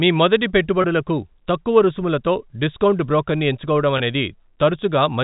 మీ మొదటి పెట్టుబడులకు, తక్కువ రుసుములతో డిస్కౌంట్ బ్రోకర్ని ఎంచుకోవడం అనేది తరచుగా